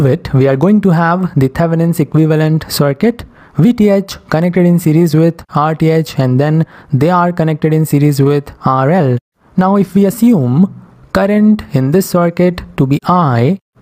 it we are going to have the Thevenin's equivalent circuit VTH connected in series with RTH and then they are connected in series with RL. Now if we assume current in this circuit to be I,